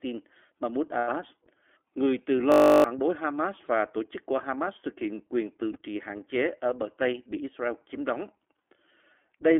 Mahmoud Abbas, người từ lâu phản đối Hamas và tổ chức của Hamas thực hiện quyền tự trị hạn chế ở bờ Tây bị Israel chiếm đóng. Đây